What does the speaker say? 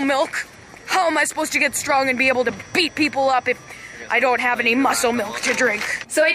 milk. How am I supposed to get strong and be able to beat people up if I don't have any muscle milk to drink? So I